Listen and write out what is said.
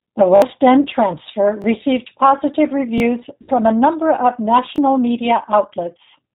The West End transfer received positive reviews from a number of national media outlets.